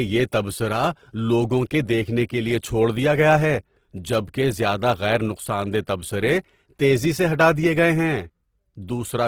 یہ تبصرہ لوگوں کے دیکھنے کے لیے چھوڑ دیا گیا ہے جبکہ زیادہ غیر نقصان دہ تبصرے تیزی سے ہٹا دیے گئے ہیں۔ (دوسرا